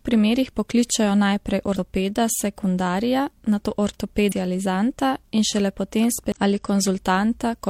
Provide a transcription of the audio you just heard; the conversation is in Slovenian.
primerih pokličejo najprej ortopeda sekundarija, nato ortopeda specializanta in šele potem ali konzultanta,